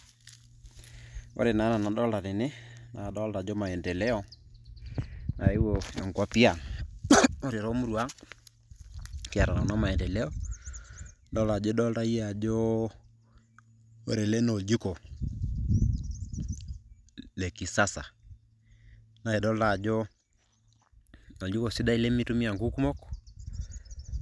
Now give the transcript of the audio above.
ore naa ena nadolita tene naakadolita ajo maendeleo naeuo nkuapi ang ore toomurua ang kiata kuna maendeleo idolta ajo idolta yie ajo ore ele naa oljiko le kisasa naa idolita ajo oljiko sidai lemitumia inkuk kumok.